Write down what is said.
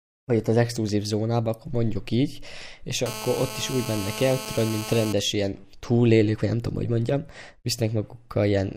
vagy ott az exkluzív zónába, akkor mondjuk így, és akkor ott is úgy mennek el, tudod, mint rendes ilyen túlélők, vagy nem tudom, hogy mondjam, visznek magukkal ilyen